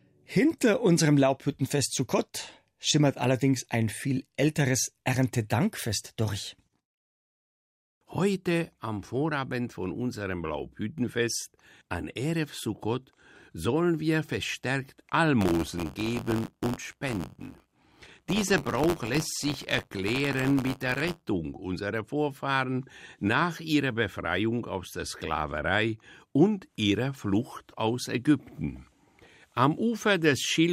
Hinter unserem Laubhüttenfest zu Gott schimmert allerdings ein viel älteres Erntedankfest durch. Heute am Vorabend von unserem Laubhüttenfest an Erev Sukkot sollen wir verstärkt Almosen geben und spenden. Dieser Brauch lässt sich erklären mit der Rettung unserer Vorfahren nach ihrer Befreiung aus der Sklaverei und ihrer Flucht aus Ägypten. Am Ufer des